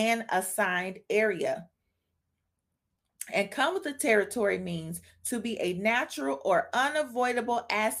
an assigned area and come with the territory means to be a natural or unavoidable